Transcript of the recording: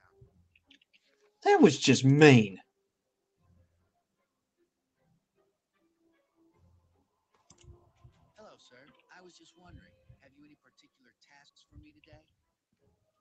That was just mean.